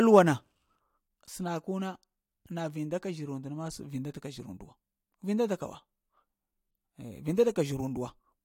luwana səna ku na na vinda ka zhira und na vinda ta ka ɗughwanu, vinda ta ka wa vinda ta ka zhira unda wa